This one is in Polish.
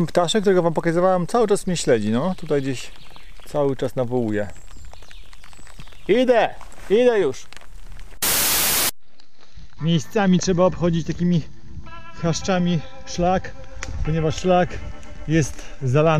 ptaszek, którego Wam pokazywałem, cały czas mnie śledzi, no. Tutaj gdzieś cały czas nawołuje. Idę! Idę już! Miejscami trzeba obchodzić takimi chaszczami szlak, ponieważ szlak jest zalany